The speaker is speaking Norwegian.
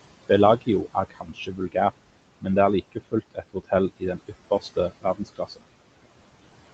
Bellagio er kanskje vulgært, men det er like fullt et hotell i den ypperste verdensklasse.